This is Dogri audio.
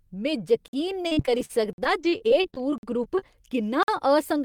में जकीन नेईं करी सकदा जे एह् टूर ग्रुप किन्ना असंगठत